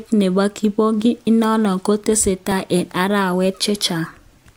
nepo kipongin inano ko tesetan en arawek chechaan.